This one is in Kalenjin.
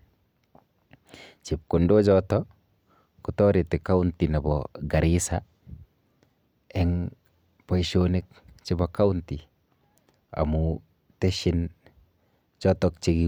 Chepkondochoto kotoreti county nepo Garissa eng boishonikap county inoto amu teshin chotok